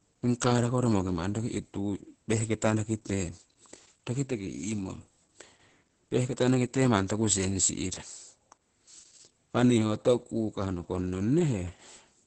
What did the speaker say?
ong karako rommoki manni roki iitui pehkita nokiteng roki tiki i'mong pehkitanokite manni toku sengsihrong impah nii ho toku kukah nokongnong nehe